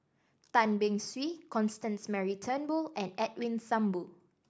Tan Beng Swee Constance Mary Turnbull and Edwin Thumboo